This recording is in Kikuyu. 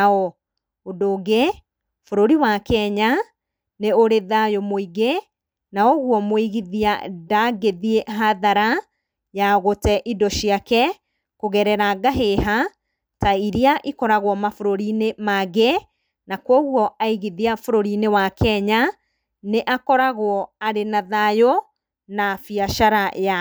ciao. Ũndũ ũngĩ bũrũri wa Kenya nĩ ũrĩ thayũ mũingĩ koguo mũigithia ndangĩthiĩ hathara ya gũte indo ciake kũgerera ngahĩha ta iria ikoragwo mabũrũri-inĩ mangĩ na koguo aigithia bũrũri-inĩ wa Kenya nĩ akoragwo arĩ na thayũ na biacara